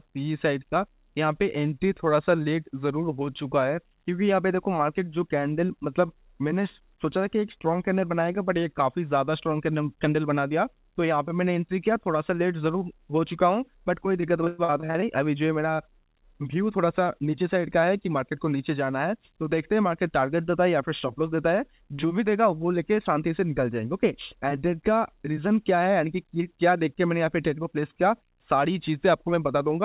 P side का यहाँ पे एंट्री थोड़ा सा लेट ज़रूर हो चुका है क्योंकि यहाँ पे देखो मार्केट जो कैंडल मतलब मैंने सोचा था कि एक स्ट्रॉन्ग कैंडल बनाएगा बट ये काफ़ी ज़्यादा स्ट्रॉन्ग कैंडल बना दिया तो यहाँ पे मैंने एंट्री किया थोड़ा सा लेट ज़रूर हो चुका हूँ बट कोई दिक्कत वाली बात है नहीं अभी जो है मेरा व्यू थोड़ा सा नीचे साइड का है कि मार्केट को नीचे जाना है तो देखते हैं मार्केट टारगेट देता है या फिर स्टॉप लॉस देता है जो भी देगा वो लेके शांति से निकल जाएंगे ओके एडेड का रीजन क्या है यानी कि क्या देख के मैंने यहाँ पे ट्रेड को प्लेस किया सारी चीजें आपको मैं बता दूंगा